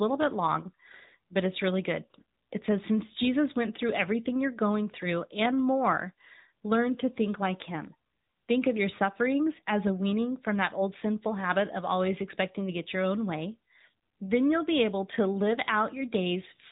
little bit long, but it's really good. It says, Since Jesus went through everything you're going through and more, Learn to think like Him. Think of your sufferings as a weaning from that old sinful habit of always expecting to get your own way. Then you'll be able to live out your days